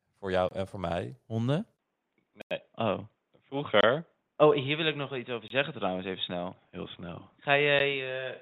Voor jou en voor mij. Honden? Nee. Oh. Vroeger. Oh, hier wil ik nog iets over zeggen trouwens, even snel. Heel snel. Ga jij eh,